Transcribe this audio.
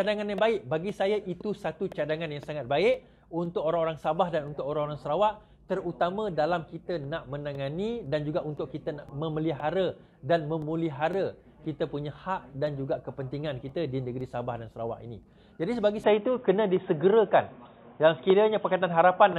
cadangan yang baik? Bagi saya itu satu cadangan yang sangat baik untuk orang-orang Sabah dan untuk orang-orang Sarawak terutama dalam kita nak menangani dan juga untuk kita nak memelihara dan memulihara kita punya hak dan juga kepentingan kita di negeri Sabah dan Sarawak ini. Jadi sebagai saya itu kena disegerakan. Dalam sekiranya Pakatan Harapan